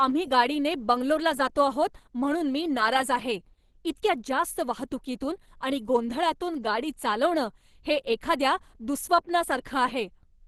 आम्ही गाडीने बंगलोरला जातो आहोत म्हणून मी नाराज आहे. इतक्या जास्त वाहतुकीतून आणि गोंधळातून गाडी चालवणं हे एखाद्या दुःस्वप्नासारखं आहे!